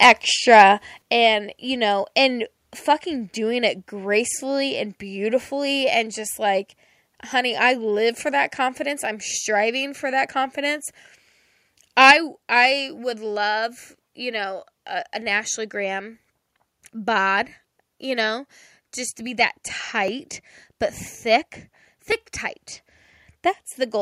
extra and, you know, and fucking doing it gracefully and beautifully and just like, honey, I live for that confidence. I'm striving for that confidence. I I would love, you know, a, Ashley Graham bod, you know, just to be that tight, but thick, thick tight. That's the goal